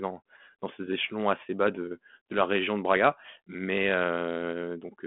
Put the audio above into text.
dans, dans ces échelons assez bas de, de la région de Braga, mais donc,